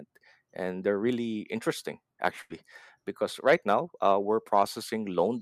and they're really interesting actually because right now uh, we're processing loan